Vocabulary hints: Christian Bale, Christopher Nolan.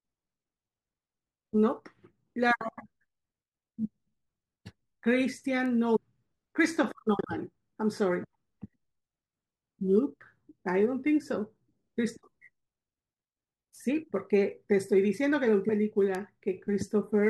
No, la Christian Nolan. Christopher Nolan. I'm sorry. Nope, I don't think so. Christopher Sí, porque te estoy diciendo que la última película que Christopher